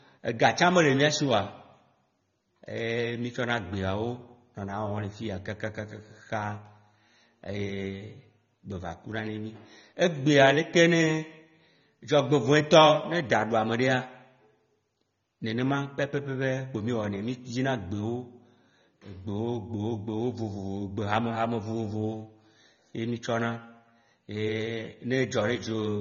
ega tsã mele mìasi oa, ye mì tsɔna gbeawo nɔna wɔ̃ le fiya kakakakakaaaa ye be va kuna ne mì. Egbea leke ne dzɔgbevɔ̃etɔ ne dã ɖu ameɖea, nenema pɛpɛpɛ gbewo mì wo ne mì dzina gbewo, gbewo, gbewo gbewo vovovovo, gbe hame hame vovovowo, ye mì tsɔna ye ne dzɔ ɖe dziwo